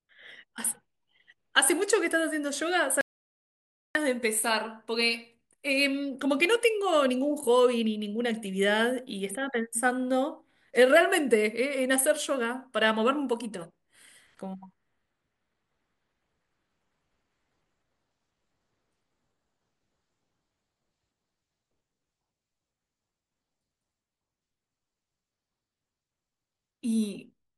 Hace hace mucho que estás haciendo yoga. Sabes ganas de empezar, porque em, como que no tengo ningún hobby ni ninguna actividad y estaba pensando eh, realmente eh, en hacer yoga para moverme un poquito. Como- y